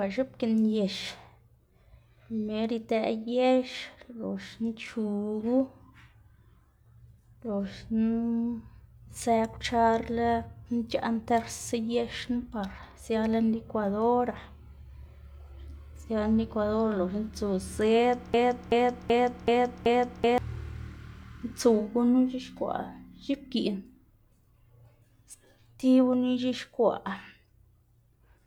x̱oꞌbgiꞌn yex primer idëꞌ yex, loxna chugu loxna së kwchar lëd knu ic̲h̲aꞌ ntersa yex knu par sia lën likwadora, sia lën likwadora loxna tsu zëd tsuw gunu ic̲h̲ixkwaꞌ x̱iꞌbgiꞌn, stibuna ix̱ixkwaꞌ